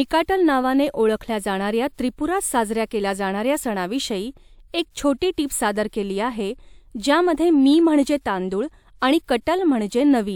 मिकाटल नावाने ओळखल्या जाणार्या त्रिपुरात साजऱ्या केला जाणाऱ्या सणाविषयी एक छोटी टीप सादर केली आहे ज्यामध्ये मी म्हणजे तांदूळ आणि कटल म्हणजे नवीन.